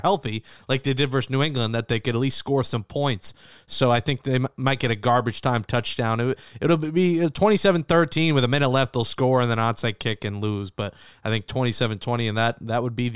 healthy, like they did versus New England, that they could at least score some points. So I think they m- might get a garbage time touchdown. It, will be 27 13 with a minute left. They'll score and then onside kick and lose. But I think 27 20, and that, that would be